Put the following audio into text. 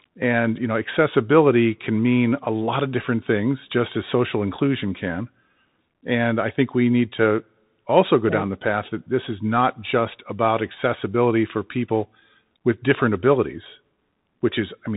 and you know, accessibility can mean a lot of different things, just as social inclusion can. And I think we need to also go down the path that this is not just about accessibility for people with different abilities, which is, I